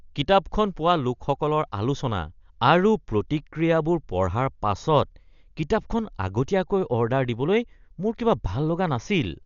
কিতাপখন পোৱা লোকসকলৰ আলোচনা আৰু প্ৰতিক্ৰিয়াবোৰ পঢ়াৰ পাছত কিতাপখন আগতীয়াকৈ অৰ্ডাৰ দিবলৈ মোৰ কিবা ভাল লগা নাছিল।